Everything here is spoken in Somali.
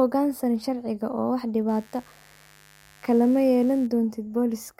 hoggaansan sharciga, oo wax dhibaato ah kalama yeelan doontan booliska.